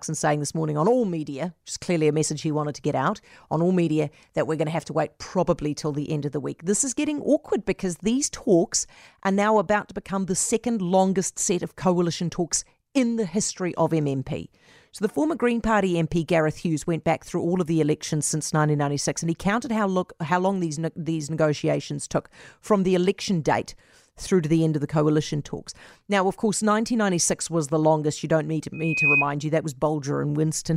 Luxon saying this morning on all media, which is clearly a message he wanted to get out, on all media that we're going to have to wait probably till the end of the week. This is getting awkward because these talks are now about to become the second longest set of coalition talks in the history of MMP. So the former Green Party MP Gareth Hughes went back through all of the elections since 1996 and he counted how, look, how long these, ne- these negotiations took from the election date through to the end of the coalition talks. Now, of course, 1996 was the longest. You don't need me to remind you. That was Bolger and Winston